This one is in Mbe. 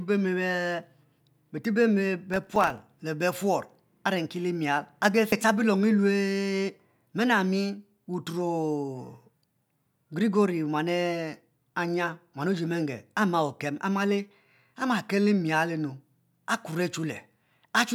beme bepual le neffuor then echi ectuap elong elue mene mi wuturo grigory muan e anya, muan ojie menge ama oken ama le amake mial nnu akuor achule achule